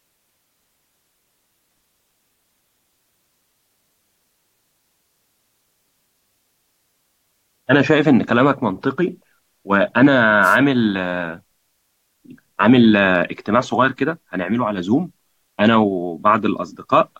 أنا شايف إن كلامك منطقي وأنا عامل عامل آه، اجتماع صغير كده هنعمله على زوم انا وبعض الاصدقاء